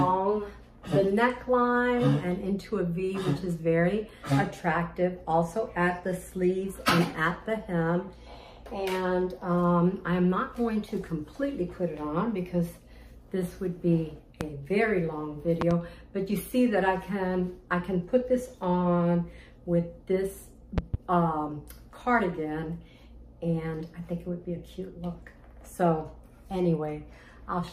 the neckline and into a V, which is very attractive. Also at the sleeves and at the hem. And um, I'm not going to completely put it on because this would be a very long video, but you see that I can, I can put this on with this um, cardigan and I think it would be a cute look. So anyway, I'll